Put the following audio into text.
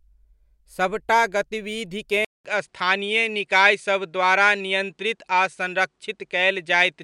सभटा गतिविधिकेँ स्थानीय निकायसभ द्वारा नियंत्रित आ संरक्षित कयल जाइत